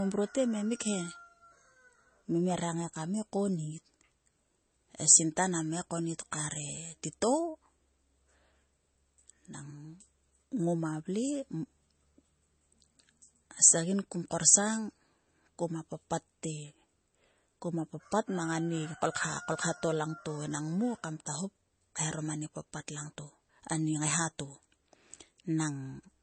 he her ememmik he. Ngim hera ngai kam ngai konnit. E sinta nam ngai konnit kre titou. Nang ngoma vle e segain kom korsang kpapate koma papat mang ani kolkha to. A kolkha to ngoma kam hop kaeharom ani ngaiha. Nang